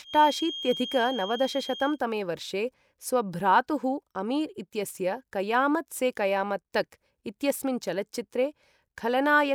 अष्टाशीत्यधिक नवदशशतं तमे वर्षे स्वभ्रातुः अमीर् इत्यस्य क़यामत् से क़यामत् तक् इत्यस्मिन् चलच्चित्रे खलनायकस्य